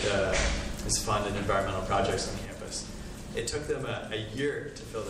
uh, fund in environmental projects on campus. It took them a, a year to fill this